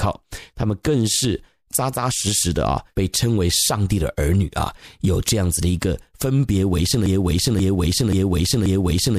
靠，他们更是扎扎实实的啊，被称为上帝的儿女啊，有这样子的一个分别为圣的